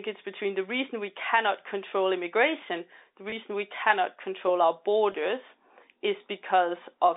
linkage between the reason we cannot control immigration, the reason we cannot control our borders, is because of